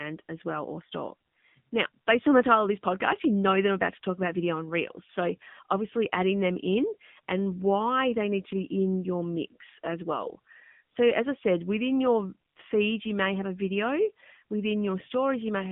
brand as well or store. Now, based on the title of this podcast, you know that I'm about to talk about video and reels. So, obviously, adding them in and why they need to be in your mix as well. So, as I said, within your feed, you may have a video. Within your stories, you may have